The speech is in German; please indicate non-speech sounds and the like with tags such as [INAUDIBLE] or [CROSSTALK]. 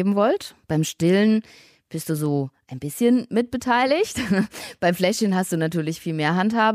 geben wollt. Beim Stillen bist du so ein bisschen mitbeteiligt. [LAUGHS] Beim Fläschchen hast du natürlich viel mehr Handhabe.